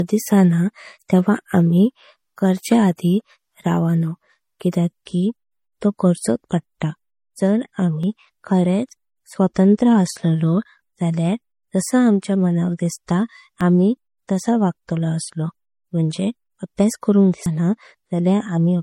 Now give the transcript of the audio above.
दिसाना तेव्हा आमी कर्च्य। आधी रावणो कितेक की तो खर्चोत पडता जर आमी। खरेच स्वतंत्र असलो लो झाला म्हणजेच। सगळे लोक आपल्या जये तशे